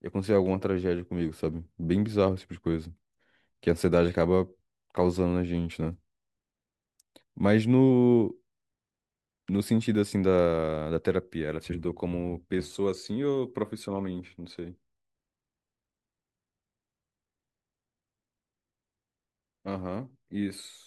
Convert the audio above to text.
ia acontecer alguma tragédia comigo, sabe? Bem bizarro esse tipo de coisa que a ansiedade acaba causando na gente, né? Mas no, no sentido, assim, da, da terapia, ela te ajudou como pessoa, assim, ou profissionalmente? Não sei. Aham, isso,